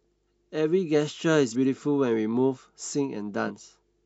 every gesture is beautiful when we move sing and dance